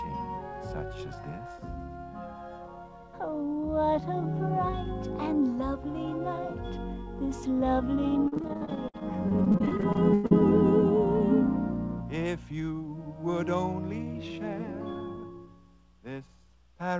setting such as this. Oh, what a bright and lovely night this lovely night could be. If you would only share this